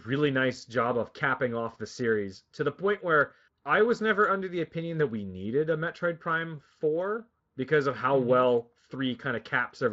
really nice job of capping off the series to the point where I was never under the opinion that we needed a Metroid Prime 4 because of how mm. well three kind of caps